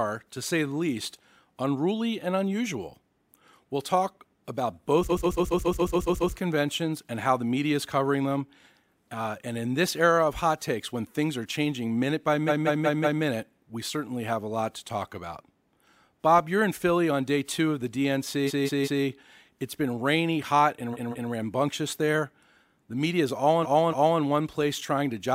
to say the least, unruly and unusual. We'll talk about both conventions and how the media is covering them. Uh, and in this era of hot takes, when things are changing minute by minute, we certainly have a lot to talk about. Bob, you're in Philly on day two of the DNC. It's been rainy, hot, and rambunctious there. The media is all in one place trying to